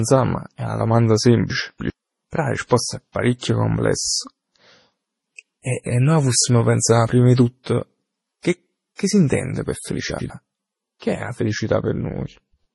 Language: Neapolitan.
pensamm è 'na domanda semplice, però 'a risposta è parecchio complessa. E nuje avessim pensà prima 'e tutto, che s'intende p' felicità? Che è 'a felicità p' nuje?